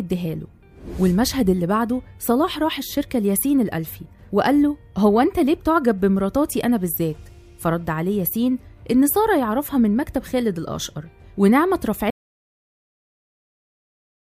يديها له والمشهد اللي بعده صلاح راح الشركة لياسين الألفي وقال له هو أنت ليه بتعجب بمراتاتي أنا بالذات؟ فرد عليه ياسين إن سارة يعرفها من مكتب خالد الأشقر ونعمة اترفعت